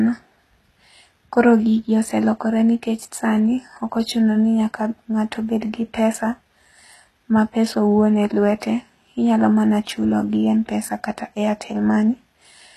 Koro gigi oselokore nikech sani okochuno ni nyaka ng'ato obed gi pesa, ma pesa owuon e lwete, inyalo mana chulo gi mpesa kata airtel money